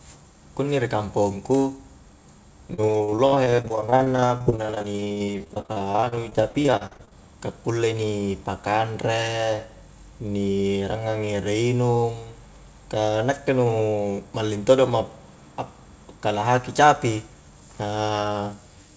Kunni ri kampongku nu lohe buangang na punna na ni paka anui capia ka kulle ni pakanre, ni erangangi i ere inung, ka nakke nu malling todo ma ap-akkalahaki capi ka